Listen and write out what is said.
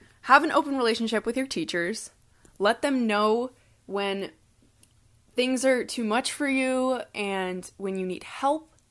have an open relationship with your teachers. Let them know when things are too much for you and when you need help